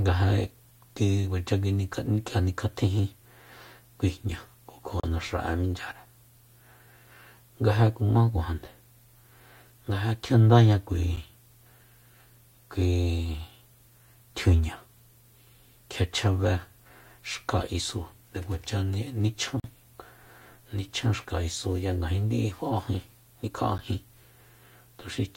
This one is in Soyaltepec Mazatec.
Nga ja ki kuacha kinika k'ia nikatjijin kui jña kjo naxa'e minchyare nga ja kumakuajande nga ja tjiandaña kui- kui tjiuña kjia chjabe xka isu nde kuacha nichjan nichjan xka isuya ngajin di'i fa'ajin nikja'ajin tuxi